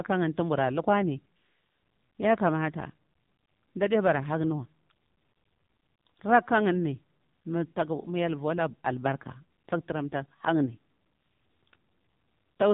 ngani tu nhura lukwagani, yakamata nɗi bara handiwa, raka ngani amah ta mah hyel vulaga albarka, tsik tiramta hanni